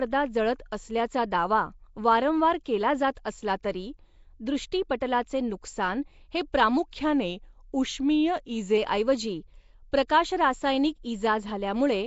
पडदा जळत असल्याचा दावा वारंवार केला जात असला तरी, दृष्टीपटलाचे नुकसान हे प्रामुख्याने ऊष्मीय इजेऐवजी प्रकाशरासायनिक इजा झाल्यामुळे